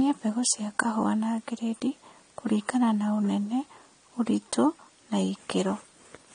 mbegũ cia kahũa na giredi kũlingana na ũnene, ũritũ na ikĩro